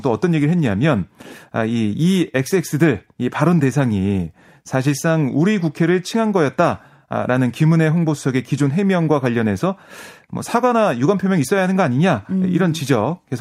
또 어떤 얘기를 했냐면 아, 이, 이 XX들 이 발언 대상이 사실상 우리 국회를 칭한 거였다. 아, 라는 김은혜 홍보수석의 기존 해명과 관련해서 뭐 사과나 유감 표명 이 있어야 하는 거 아니냐 음. 이런 지적 계속